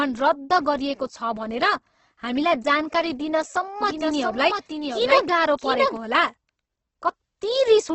रद्द गरिएको छ भनेर हामीलाई जानकारी दिनसम्म तिनीहरूलाई किन गाह्रो परेको होला। कत्ति रिस